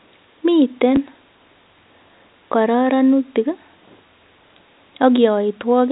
Miten kororonutik ak yoitwogik